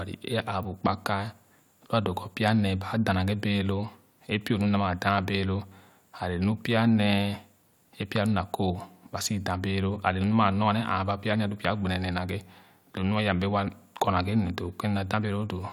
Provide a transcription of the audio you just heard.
bari ē āā bu kpa-kae lo a doo kɔ pya nee ba da na ghe bee loo épie nu m da maa dah bee loo ale me pya nee ē pya a lu na kooh ba si da bee lo ale nu maa nɔia nee a ba pya nee alu pya gbenenee naghe lo nu aya m bee wa kɔ naghe doo kén m da da bee loo doo